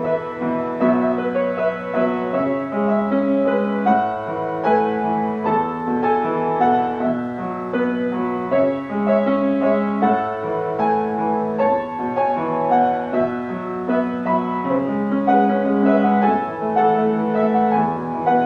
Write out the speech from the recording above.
Música